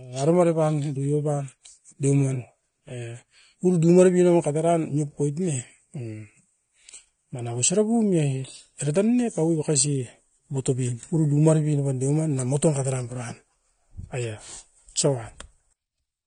ngarimari pan tutuio pan diaunian e. Urudu moribinama kateraun nimpoit ne mm, mana wasarapum ne era tan ne tau makasi botubin, urudu maripin wan deuman na moton kateran puran, aia otsa wan.